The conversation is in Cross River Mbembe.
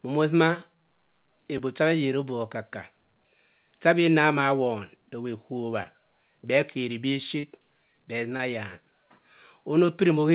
mo mor osima ebob cha abhe ayeri ebob okaka cha abi nna ama awon ewu ekowa bhe kiri biphir bhe asini ayom. ono opiri mo